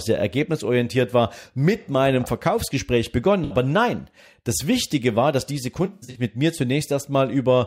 sehr ergebnisorientiert war, mit meinem Verkaufsgespräch begonnen. Aber nein, das Wichtige war, dass diese Kunden sich mit mir zunächst erstmal über